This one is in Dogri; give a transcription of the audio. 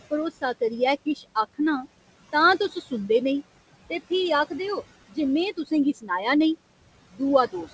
भरोसा करियै किश आखनां तां तुस सुनदे नेईं ते फ्ही आखदे ओ जे में तुसें गी सनाया नेईं। दूआ